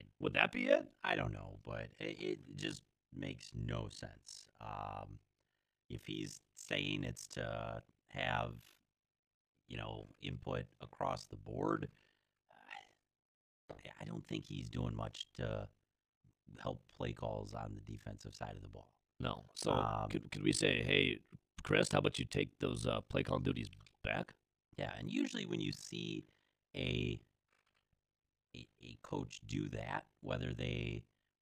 Would that be it? I don't know, but it, it just makes no sense. Um, if he's saying it's to have you know input across the board i don't think he's doing much to help play calls on the defensive side of the ball no so um, could, could we say hey Chryst how about you take those uh, play call duties back yeah and usually when you see a, a, a coach do that whether they